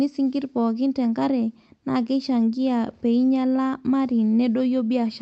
sinkir pookin tenkare naa keishangia peinyala marine nedoyio biashara